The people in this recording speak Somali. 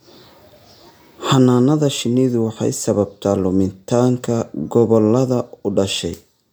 Xannaanada shinnidu waxay sababtaa lumitaanka gobollada u dhashay.